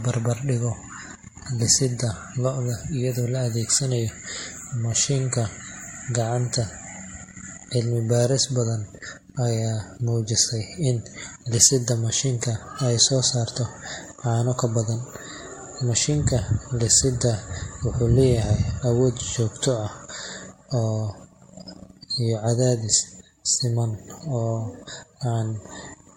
barbar dhigo lisidda lo’da iyadoo la adeegsanayo mashiin iyo gacanta, cilmi-baaris badan ayaa muujisay in lisidda mashiinka ay soo saarto caano ka badan. Mashiinka lisidda wuxuu leeyahay awood joogto ah iyo cadaadis siman oo aan